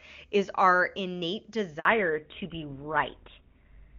is our innate desire to be right.